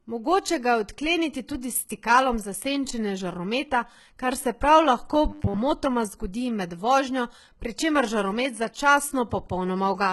Mogoče ga je odkleniti tudi s stikalom za senčenje žarometa, kar se prav lahko pomotoma zgodi med vožnjo, pri čemer žaromet začasno popolnoma